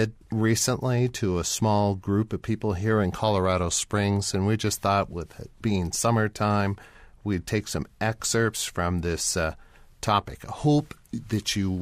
recently to a small group of people here in Colorado Springs. And we just thought, with it being summertime, we'd take some excerpts from this uh, topic. Hope that you